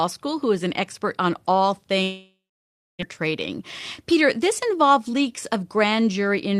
School, who is an expert on all things trading. Peter, this involved leaks of grand jury